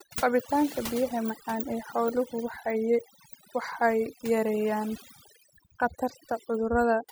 Cabitaanka biyaha macaan ee xooluhu waxay yareeyaan khatarta cudurrada